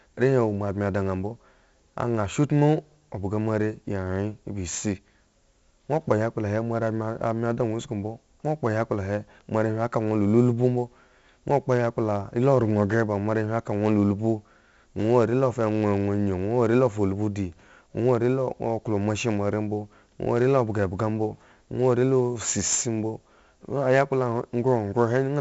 rehwin womoa bmi di nha bo anha shautmu obhga moare ayi wgen isi ŋwo kpo yakpla he moare ka ŋwo la lubhu ŋwo wo fa wo are la wonwon anyu ŋwo wo arele fulbi di ŋwo wo fa wo are la klo moa she moare mbo ŋwo wo are le fulbi di ŋwo wo are la klo moa she moare mbo ŋwo wo are le bhgahga mbo ŋwo wo are le si isi mbo o yakpla khukhu he anyi